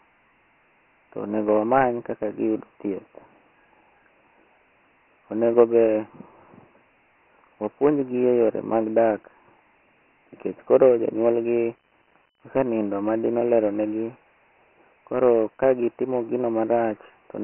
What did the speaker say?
to onego wamany, kaka gi yudo thieth. Onego be wapuonj gi e yore mag dak, nikech koro jonyuolgi osenindo ma dine oleronegi, koro ka gitimo gino marach, to